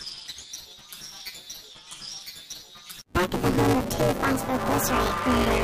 Back at the home of 2-phosphoglycerate number